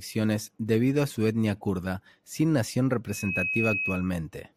convicciones debido a su etnia kurda sin nación representativa actualmente.